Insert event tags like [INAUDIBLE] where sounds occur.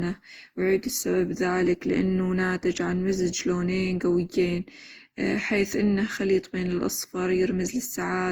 ويعيد سبب ذلك؛ لإنه ناتج عن مزج لونين قويين؛ [HESITATION] حيث إنه خليط بين الأصفر يرمز للسعادة،